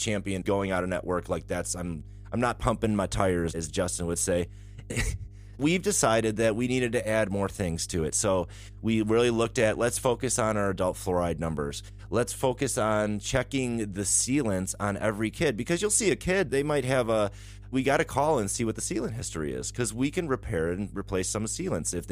champion going out of network like that's. I'm I'm not pumping my tires, as Justin would say. we've decided that we needed to add more things to it. So we really looked at let's focus on our adult fluoride numbers. Let's focus on checking the sealants on every kid because you'll see a kid, they might have a we got to call and see what the sealant history is because we can repair and replace some sealants if they